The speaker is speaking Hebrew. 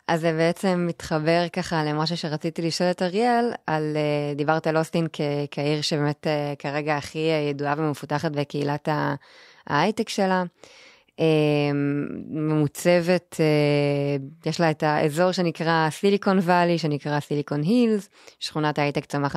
אז זה בעצם מתחבר ככה למשהו שרציתי לשאול את אריאל, על, אה, דיברת על אוסטין כ, כעיר שבאמת כרגע הכי ידועה ומפותחת בקהילת ההייטק שלה. אמ, ממוצבת, יש לה את האזור שנקרא סיליקון ואלי, שנקרא סיליקון הילס, שכונת ההייטק צומחת